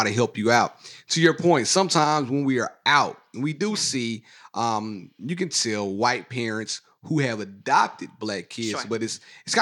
to help you out. To your point, sometimes when we are out, we do mm-hmm. see um, you can tell white parents who have adopted black kids, sure. but it's it's kind